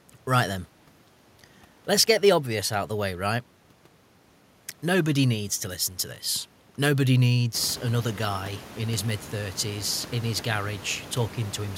Right then. Let's get the obvious out the way, right? Nobody needs to listen to this. Nobody needs another guy in his mid 30s in his garage talking to